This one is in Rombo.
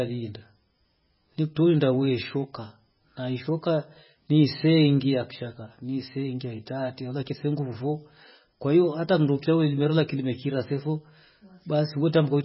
laliinda ni too weenda ishakaa ni sengi ya kishakaa ni sengi hatai atii wala kisongoo kwaiyo hata ndo kitaa weilima pira se basi wetambka